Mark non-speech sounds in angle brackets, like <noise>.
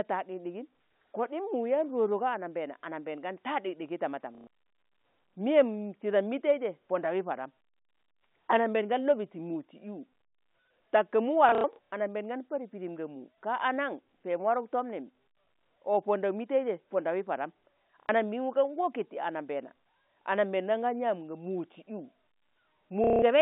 taan ɗịkɗịgịm, kọɗim mu yaan ro- ro ga anambẹẹna, anananbẹẹn gan ta ɗikɗigi tama tama, miyem Sidam mịtẹijẹ pọndawi padam, ananbẹẹn gan lọbị tiimu ti iwu, tak ka mu wargọm anambeen gan pari pidim ga mu, ka a nan peem waruk tomnim ọ pọndaụ miteije podawi padam, <unintelligible> gan woke ti anambeena, anambeenan gan yaa mu ti iwu, mum kebei